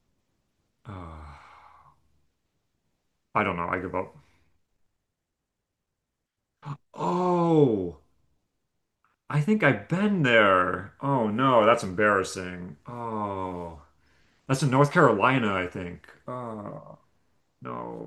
uh, I don't know. I give up. Oh, I think I've been there. Oh no, that's embarrassing. Oh, that's in North Carolina, I think. Oh. No.